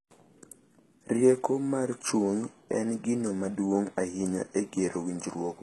Rieko mar chuny en gino maduong’ ahinya e gero winjruok